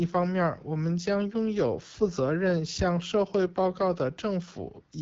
一方面，我们将拥有负责任向社会报告的政府以